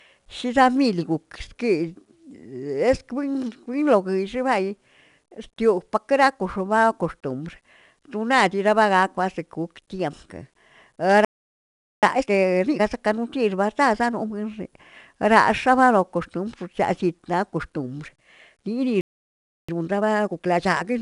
sheramilgow grxkskis, esklom winlougullꞌgaꞌy estriopakaꞌtkoꞌ maꞌakoxkotꞌ tunaꞌchiraba kwartyigo xtiamkə woraꞌa este erniꞌgasakanotir batazaꞌ nunwexeꞌe, xax- xabanuꞌu poxtu'un saꞌllit koxtumbrə yiruram rabagoklallaa